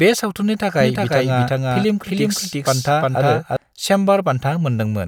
बे सावथुननि थाखाय बिथाङा फिल्म क्रिटिक्स बान्था आरो चेम्बार बान्था मोन्दोंमोन।